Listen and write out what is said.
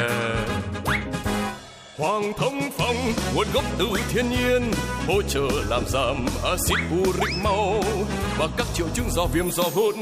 Hoàng thông phong Nguồn gốc từ thiên nhiên Hỗ trợ làm giảm axit uric máu Và các triệu chứng do viêm do hút